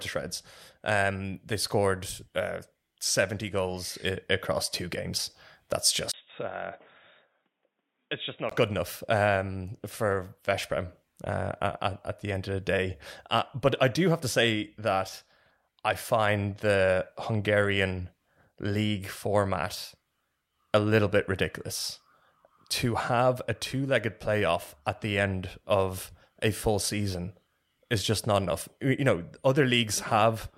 to shreds. Um, they scored uh, 70 goals I- across two games. That's just, uh, it's just not good enough um, for Veszprem uh, at, at, the end of the day. Uh, but I do have to say that I find the Hungarian league format a little bit ridiculous to have a two legged playoff at the end of a full season is just not enough. You know, other leagues have